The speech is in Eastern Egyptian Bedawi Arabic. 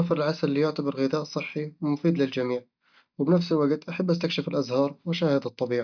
العسل اللي يُعتبر غذاء صحي ومفيد للجميع وبنفس للوقت أحب أستكشف الأزهار وأشاهد الطبيعة